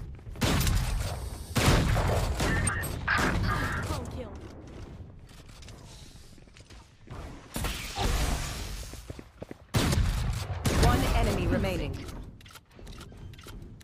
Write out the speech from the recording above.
One enemy remaining.